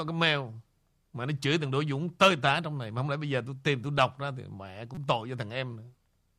cái mail Mà nó chửi thằng Đỗ Dũng tơi tả trong này Mà không lẽ bây giờ tôi tìm tôi đọc ra Thì mẹ cũng tội cho thằng em nữa